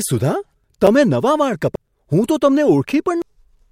સુધા, તમે નવા વાળ કપાવ્યા! હું તો તમને ઓળખી પણ